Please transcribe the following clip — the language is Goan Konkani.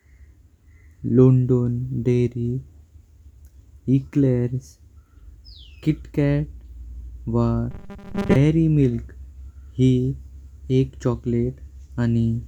लंडन डेअरी, एक्लेअर्स, किटकैट व एक डेअरी मिल्क ही एक चॉकलेट, आणि